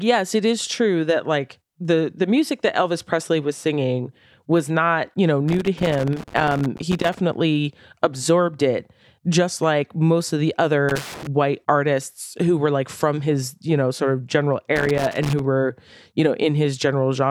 yes, it is true that like the the music that Elvis Presley was singing was not you know new to him. Um, he definitely absorbed it, just like most of the other white artists who were like from his you know sort of general area and who were you know in his general